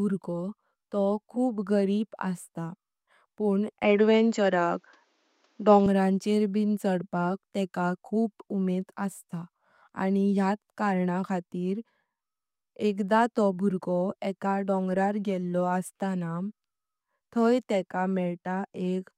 बुरगो तोभखुप गरीब आस्ता फः एडवेंचराक डोंगर ब चडबाचि तेका खुप उमेद आस्ता आनी यात करणा खातीर एकदा तो बुरगो एका डोंगरार गेल्लो आस्तांतेका थाई तेका मित एक